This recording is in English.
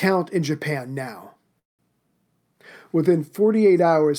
count in Japan now. Within 48 hours,